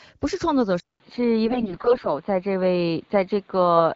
不是创作者，是是一位女歌手，在这位在这个